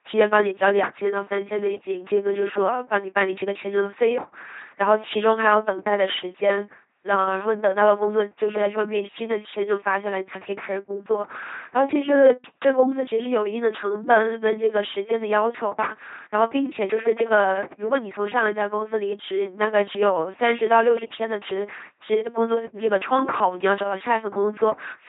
提前帮你交两千到三千美金，这个就是说帮你办理这个签证的费用，然后其中还要等待的时间。啊、然后你等到了工作，就是 H1B 新的签证发下来，你才可以开始工作。然后其实对对公司其实有一定的成本跟这个时间的要求吧。然后并且就是这个，如果你从上一家公司离职，你大概只有三十到六十天的职职工作这个窗口，你要找到下一份工作。所